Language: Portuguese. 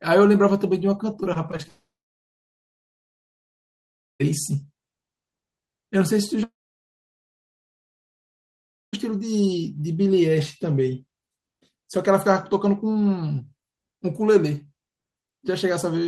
Aí eu lembrava também de uma cantora, rapaz, que Grace. Eu não sei se tu já estilo de, de Billie Eilish também. Só que ela ficava tocando com um ukulele. Já chegasse a ver